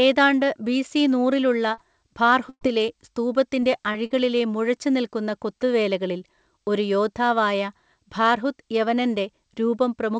ഏതാണ്ട് ബിസി നൂറിലുള്ള ഭാർഹുത്തിലെ സ്തൂപത്തിന്‍റെ അഴികളിലെ മുഴച്ചുനിൽക്കുന്ന കൊത്തുവേലകളിൽ ഒരു യോദ്ധാവായ ഭാർഹുത് യവനൻ്റെ രൂപം